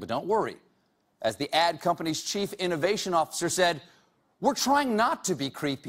but don't worry. As the ad company's chief innovation officer said, we're trying not to be creepy.